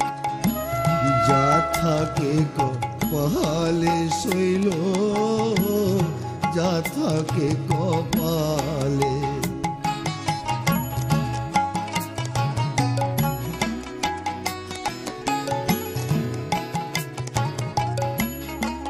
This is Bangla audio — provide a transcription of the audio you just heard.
যা থাকে কপালে শৈল যা থাকে কপালে